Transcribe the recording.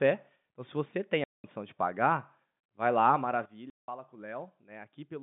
Então, se você tem condição de pagar, vai lá, maravilha, fala com o Léo, né? Aqui pelo